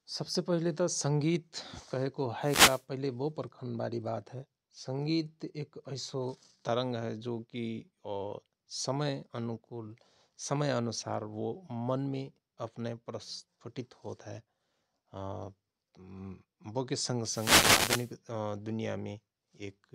सवसे पहिलेत संगित कहेको हयका पहिले बो पर्खन बारी बात हय । संगित एक ऐसो तरंग हय जो कि समय अनुकुल समय अनुसार वो मनमे अपनय प्रस्पफुटित होत हय । बोके सँग सँग आदमिक दुनियामे एक